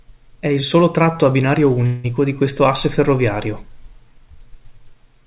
È il solo tratto a binario unico di questo asse ferroviario.